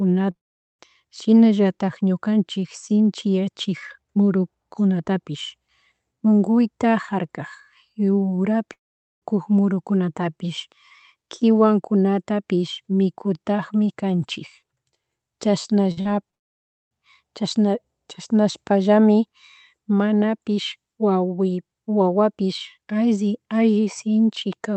shinallatak ñukanchik sinchiyachik murukunatpish unkuyta jarkak yurapi pukuk murukunatapish kiwankunatapish mikutakmi kanchuk chasnallapami chasnash chanashpallami manapish wawi wawapish alli sinchi